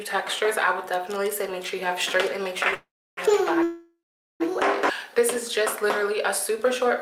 textures i would definitely say make sure you have straight and make sure you have your body wave this is just literally a super short video that i wanted to put out there for